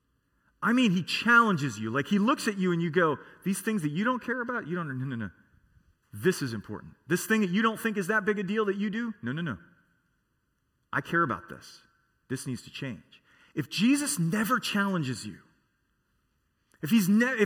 I mean, he challenges you. Like he looks at you and you go, These things that you don't care about, you don't, no, no, no. This is important. This thing that you don't think is that big a deal that you do, no, no, no. I care about this. This needs to change. If Jesus never challenges you, if, he's ne- if,